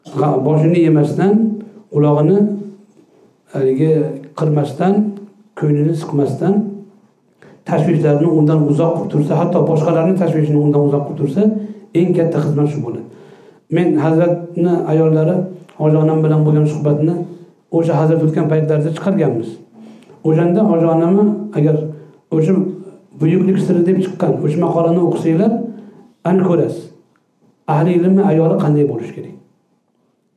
boshini yemasdan qulog'ini haligi qirmasdan ko'nglini siqmasdan tashvishlarni undan uzoq qilib tursa hatto boshqalarni tashvishini undan uzoq qilib tursa eng katta xizmat shu bo'ladi men hazratni ayollari hoji onam bilan bo'lgan suhbatni o'sha hazrat o'tgan paytlarida chiqarganmiz o'shanda hoji onamni agar o'sha buyuklik siri deb chiqqan o'sha maqolani o'qisanglar ana ko'rasiz ahli ilmni ayoli qanday bo'lishi kerak